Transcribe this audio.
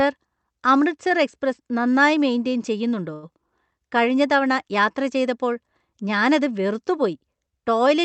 Sir, Amritsar‍ express നന്നായി maintain ചെയ്യുന്നുണ്ടോ? കഴിഞ്ഞ തവണ യാത്ര ചെയ്തപ്പോൾ ഞാൻ അത് വെറുത്തുപോയി . ടോയ്‌ലറ്റുകൾ